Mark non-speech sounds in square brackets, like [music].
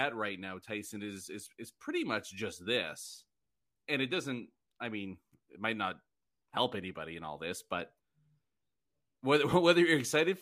at right now, Tyson, is is is pretty much just this, and it doesn't. I mean, it might not help anybody in all this, but whether [laughs] whether you're excited